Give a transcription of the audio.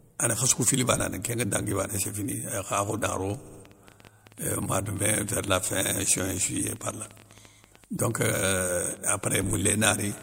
ana khassou kou fili banane kéngua dangui, bané sé fini, ééee khakhou naro, éuuh moi de mai vers la fin juin juiyé par la. Donc euuh, apré moulé nari,